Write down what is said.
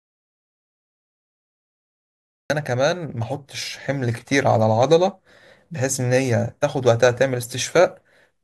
انا كمان ما احطش حمل كتير على العضله بحيث ان هي تاخد وقتها تعمل استشفاء